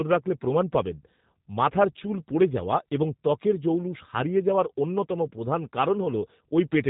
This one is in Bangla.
রাখলে প্রমাণ পাবেন, মাথার চুল পড়ে যাওয়া এবং ত্বকের জৌলুস হারিয়ে যাওয়ার অন্যতম প্রধান কারণ হল ওই পেটের